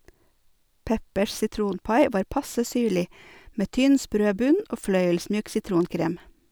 Peppers sitronpai var passe syrlig, med tynn, sprø bunn og fløyelsmyk sitronkrem.